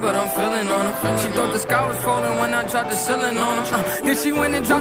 but I'm feeling on her. She thought the sky was falling when I dropped the ceiling on her. Uh, then she went and dropped